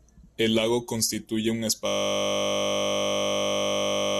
El lago constituye un espacio